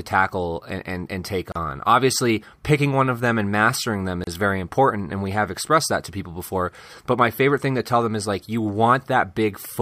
tackle and, and, and, take on obviously picking one of them and mastering them is very important and we have expressed that to people before but my favorite thing to tell them is like you want that big